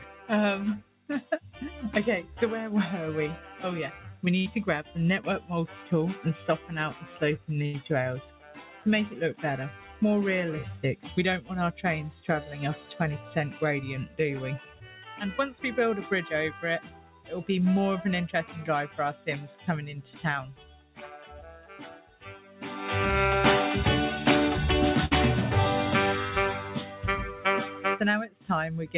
Um, okay, so where were we? Oh yeah, we need to grab the network multi-tool and soften out the slope in these rails to make it look better, more realistic. We don't want our trains travelling up a 20% gradient, do we? And once we build a bridge over it, it'll be more of an interesting drive for our Sims coming into town. So now it's time we're going to